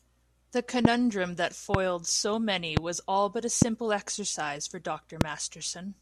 The conundrum that foiled so many was all but a simple exercise for Dr. Masterson.